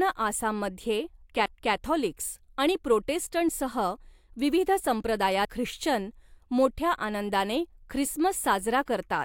आसाममध्ये कॅथॉलिक्स आणि प्रोटेस्टंट्ससह विविध संप्रदायातील ख्रिश्चन मोठ्या आनंदाने ख्रिसमस साजरा करतात.